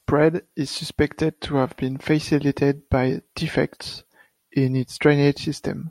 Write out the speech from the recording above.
spread is suspected to have been facilitated by defects in its drainage system.